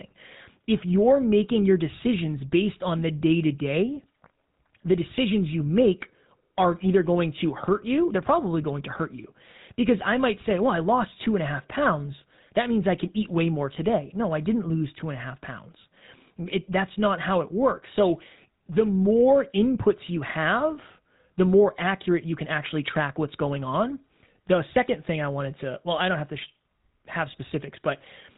If you're making your decisions based on the day to day, the decisions you make are either going to hurt you, they're probably going to hurt you. Because I might say, well, I lost two and a half pounds. That means I can eat way more today. No, I didn't lose two and a half pounds. It, that's not how it works. So the more inputs you have, the more accurate you can actually track what's going on. The second thing I wanted to, well, I don't have to sh- have specifics, but